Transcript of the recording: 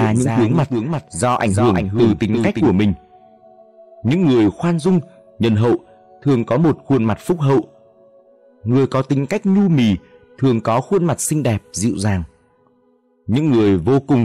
hiện ra những tướng mặt do ảnh hưởng từ tính cách của mình. Những người khoan dung, nhân hậu thường có một khuôn mặt phúc hậu. Người có tính cách nhu mì thường có khuôn mặt xinh đẹp, dịu dàng những người vô cùng